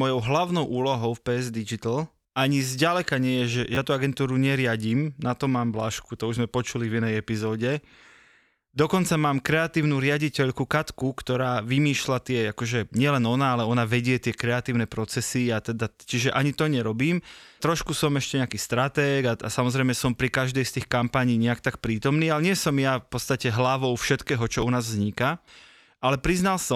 mojou hlavnou úlohou v PS Digital ani zďaleka nie je, že ja tú agentúru neriadím, na to mám blášku, to už sme počuli v inej epizóde, Dokonca mám kreatívnu riaditeľku Katku, ktorá vymýšľa tie, akože nielen ona, ale ona vedie tie kreatívne procesy a teda, čiže ani to nerobím. Trošku som ešte nejaký stratég a, a samozrejme som pri každej z tých kampaní nejak tak prítomný, ale nie som ja v podstate hlavou všetkého, čo u nás vzniká. Ale priznal